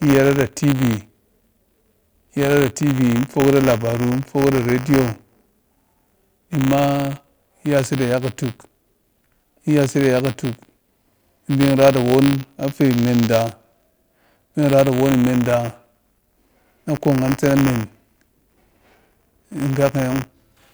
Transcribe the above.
in yɛrɛ yit a tv, in yɛrɛt a tv in fok it a labaru, in fok it a redio ni in ma yas yit nayak atuk in yas it nayak atuk in bin rat awonafi menda, ki in rayit awon menda na ko ngan tsɛ men in gak e ↄng.